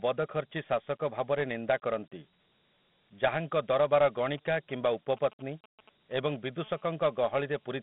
ବଦଖର୍ଚ୍ଚୀ ଶାସକ ଭାବରେ ନିନ୍ଦା କରନ୍ତି, ଯାହାଙ୍କ ଦରବାର ଗଣିକା କିମ୍ବା ଉପପତ୍ନୀ ଏବଂ ବିଦୂଷକଙ୍କ ଗହଳିରେ